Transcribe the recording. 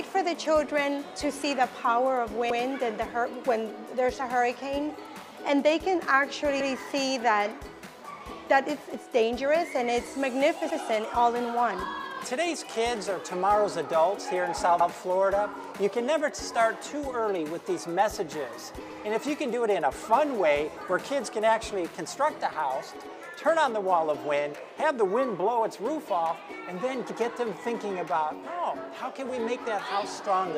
for the children to see the power of wind and the when there's a hurricane and they can actually see that that it's, it's dangerous and it's magnificent all in one. Today's kids are tomorrow's adults here in South Florida. You can never start too early with these messages. And if you can do it in a fun way where kids can actually construct a house, turn on the wall of wind, have the wind blow its roof off, and then get them thinking about, oh, how can we make that house stronger?